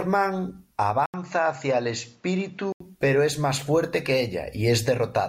Zimmermann avanza hacia al espíritu pero es más fuerte que ella y es derrotada.